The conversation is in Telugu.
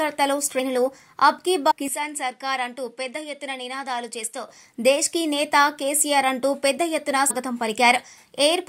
కార్యకర్తలు శ్రేణులు అబ్ కిసాన్ సర్కార్ అంటూ పెద్ద ఎత్తున నినాదాలు చేస్తూ దేశ్ కి నేత కేసీఆర్ అంటూ పెద్ద ఎత్తున స్వాగతం పలికారు ఎయిర్పోర్ట్